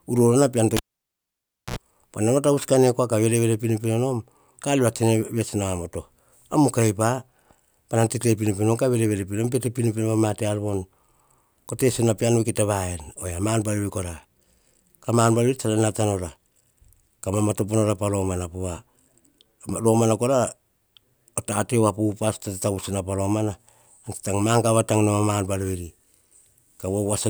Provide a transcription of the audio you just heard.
uru ruana, pean to ka vatavuts kane pe, pe kua, ka vere pino, pino nom, ka ar via tse ne vets na amoto. A mukai pa, pa nan tete pinopino nom, ka vere vere pinopino nom pa ma ar voni, te sisio nom pean va kita vaen. O yia ma ar buanavi kora. Ka ma ar buar veri tsa nata nora, ka mamatopo nora pa romana, to nanao me na upas. Tsan nata woa nom veni, ka wawasa